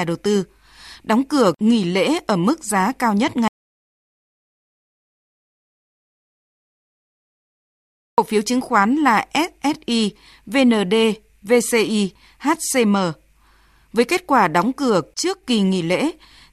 đầu tư. Đóng cửa nghỉ lễ ở mức giá cao nhất ngày cổ phiếu chứng khoán là SSI, VND, VCI, HCM. Với kết quả đóng cửa trước kỳ nghỉ lễ,